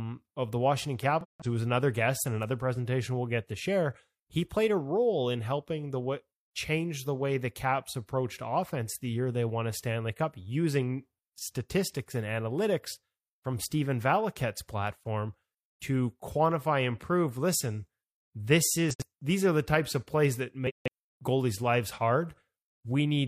of the Washington Capitals, who was another guest and another presentation we'll get to share, he played a role in helping the what change the way the Caps approached offense the year they won a Stanley Cup using statistics and analytics from Stephen Valiquette's platform to quantify, improve. Listen, this is these are the types of plays that make goalies' lives hard. We need